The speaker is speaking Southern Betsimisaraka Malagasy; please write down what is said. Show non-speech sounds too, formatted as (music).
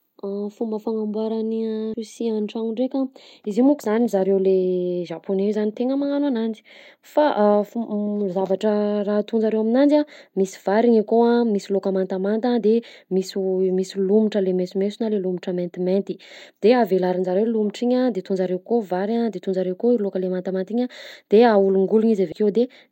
(hesitation) Fomba fagnamboaragna sushi an-tragno ndraika: izy io monko zany (noise) zareo le japoney io zany tegna magnano ananjy, fa (hesitation) fo- (hesitation) zavatra raha ataon'jareo aminanjy a: misy vary igny akao a, misy laoka mantamanta, de misy o- misy lomotra le maisomaiso na le lomotra maintimainty; de avelarin'jareo lomotra igny de ataon'jareo akao vary a de ataon'jareo akao i laoka le mantamanta igny a de aholongolona izy avy akeo de